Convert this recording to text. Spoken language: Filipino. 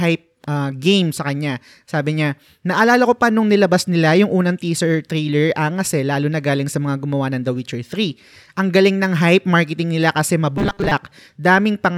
overhype uh, game sa kanya. Sabi niya, naalala ko pa nung nilabas nila yung unang teaser trailer, angas ah, eh, lalo na galing sa mga gumawa ng The Witcher 3. Ang galing ng hype marketing nila kasi mabulaklak. Daming